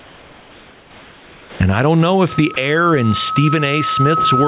And I don't know if the air in Stephen A. Smith's world